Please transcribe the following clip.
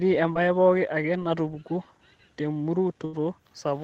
ketii embae pooki ake natupukuo temurutoto sapuk